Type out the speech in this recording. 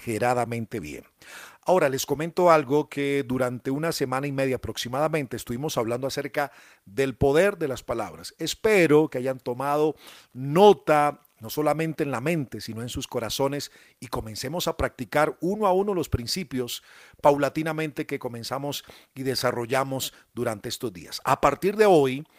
exageradamente bien. Ahora les comento algo que durante una semana y media aproximadamente estuvimos hablando acerca del poder de las palabras. Espero que hayan tomado nota no solamente en la mente, sino en sus corazones, y comencemos a practicar uno a uno los principios paulatinamente que comenzamos y desarrollamos durante estos días. A partir de hoy